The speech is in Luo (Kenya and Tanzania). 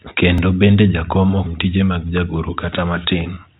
kendo bende jakom ok tije mag jagoro kata matin